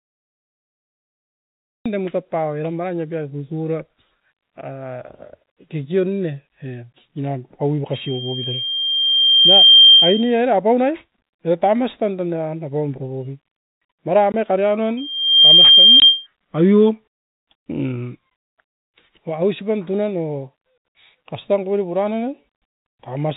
inakan tapinde muta paue ra maran iapeia tutura era kikion ne e inan paui makasi wokopit era. Na aine era apaunai ora tamas tandan eran papaum purupi, meran ne karianoin tamas tan ne abiup a- ausipan tunan nou kastam okori puran nowi, taumas